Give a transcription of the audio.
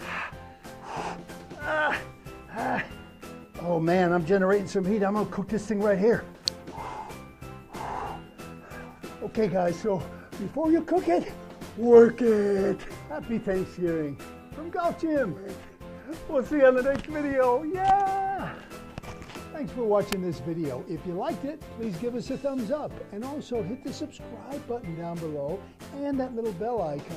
Oh man, I'm generating some heat. I'm gonna cook this thing right here. Okay guys, so before you cook it, work it. Happy Thanksgiving from Golf Gym. We'll see you on the next video. Yeah! for watching this video. If you liked it, please give us a thumbs up and also hit the subscribe button down below and that little bell icon